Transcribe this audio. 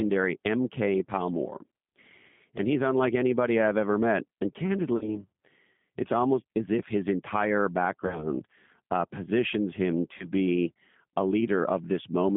legendary M.K. Palmore. And he's unlike anybody I've ever met. And candidly, it's almost as if his entire background uh, positions him to be a leader of this moment